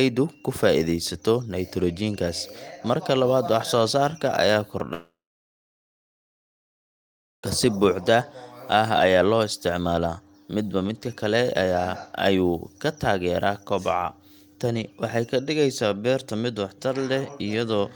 galleydu ku faa’iideysato nitrogen kaas. Marka labaad, wax-soosaarka ayaa kordha, si buuxda ayaa loo isticmaalaa, midba midka kale ayuu ka taageeraa koboca. Tani waxay ka dhigeysaa beerta mid waxtar leh iyadoo